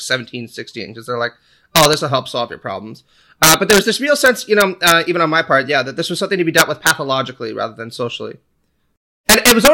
17, 16, because they're like, oh, this will help solve your problems. Uh, but there was this real sense, you know, uh, even on my part, yeah, that this was something to be dealt with pathologically rather than socially. And it was only